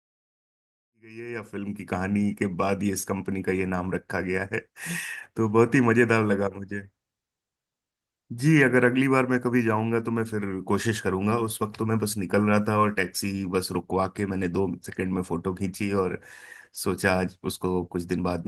ने- की कहानी लिखी गई है या फिल्म की कहानी के बाद ये इस कंपनी का ये नाम रखा गया है तो बहुत ही मजेदार लगा मुझे जी अगर अगली बार मैं कभी जाऊंगा तो मैं फिर कोशिश करूंगा उस वक्त तो मैं बस निकल रहा था और टैक्सी बस रुकवा के मैंने दो सेकंड में फोटो खींची और सोचा आज उसको कुछ दिन बाद